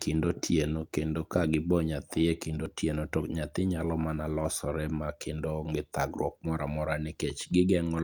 kind otieno kendo ka gi bo nyathi e kind otieno to nyathi nyalo mana losore maonge thagruok moro amora nikech gi gengo